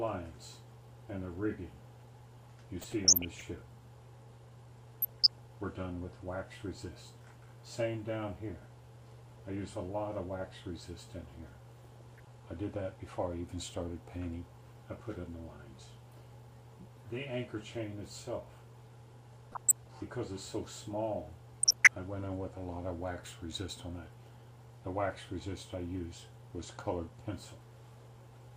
lines and the rigging you see on this ship we're done with wax resist. Same down here. I use a lot of wax resist in here. I did that before I even started painting. I put in the lines. The anchor chain itself, because it's so small, I went in with a lot of wax resist on it. The wax resist I used was colored pencil.